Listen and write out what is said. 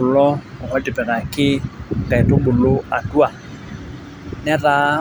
kulo otipikaki nkaitubulu atua netaa